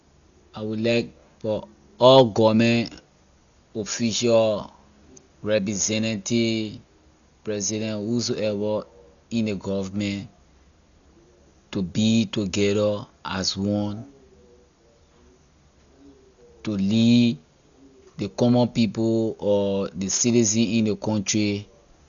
I I would like for all government official representative president whosoever in ley government to be together as one to lead ley common people or ley citizens in ley country